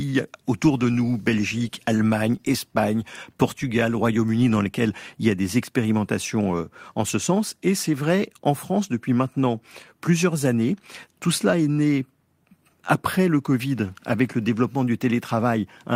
autour de nous, Belgique, Allemagne, Espagne, Portugal, Royaume-Uni, dans lesquels il y a des expérimentations euh, en ce sens. Et c'est vrai en France depuis maintenant plusieurs années. Tout cela est né après le Covid, avec le développement du télétravail, un